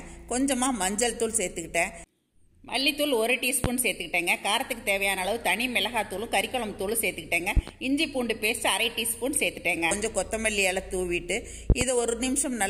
கொஞ்சமாக மஞ்சள் தூள் சேர்த்துக்கிட்டேன் மல்லித்தூள் ஒரு டீஸ்பூன் சேர்த்துக்கிட்டேங்க காரத்துக்கு தேவையான அளவு தனி மிளகாத்தூளும் கறிக்குழம்பு தூளும் சேர்த்துக்கிட்டேங்க இஞ்சி பூண்டு பேஸ்ட் அரை டீஸ்பூன் சேர்த்துட்டேங்க கொஞ்சம் கொத்தமல்லி இலை தூவிட்டு இதை ஒரு நிமிஷம்